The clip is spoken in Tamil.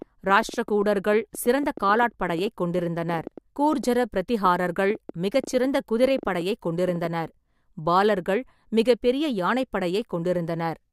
ராஷ்டிரகூடர்கள் சிறந்த காலாட்படையைக் கொண்டிருந்தனர், கூர்ஜர பிரதிஹாரர்கள் மிகச்சிறந்த குதிரைப்படையைக் கொண்டிருந்தனர், பாலர்கள் மிகப்பெரிய யானைப் படையைக் கொண்டிருந்தனர்.